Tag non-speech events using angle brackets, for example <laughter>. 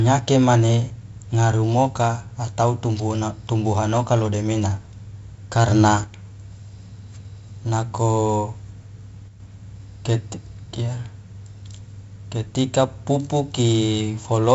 Panyake mane ngarumoka atau <hesitation> tumbuhan oka lo demena karna nako <hesitation> kia ketika pupuk ifoloi